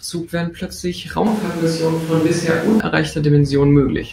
wären plötzlich Raumfahrtmissionen von bisher unerreichter Dimension möglich.